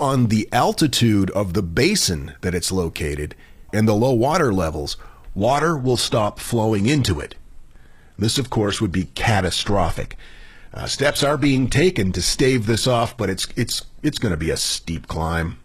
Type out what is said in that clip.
on the altitude of the basin that it's located and the low water levels, water will stop flowing into it. This, of course, would be catastrophic. Uh, steps are being taken to stave this off, but it's, it's, it's going to be a steep climb.